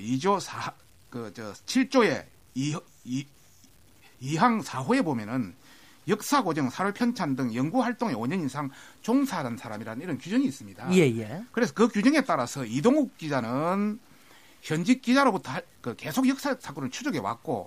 2조 4, 그저7조에 2, 2, 2항 4호에 보면은 역사 고정, 사료 편찬 등 연구 활동에 5년 이상 종사하는 사람이라는 이런 규정이 있습니다. 예, 예. 그래서 그 규정에 따라서 이동욱 기자는 현직 기자로부터 그 계속 역사 사건을 추적해 왔고